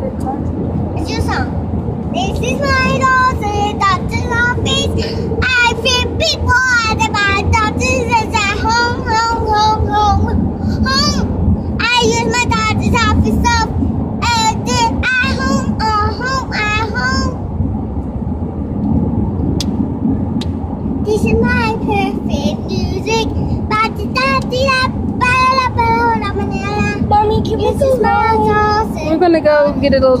gonna go get a little